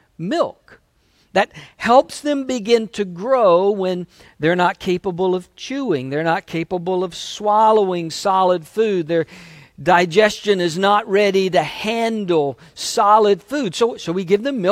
milk. That helps them begin to grow when they're not capable of chewing, they're not capable of swallowing solid food, their digestion is not ready to handle solid food. So, so we give them milk,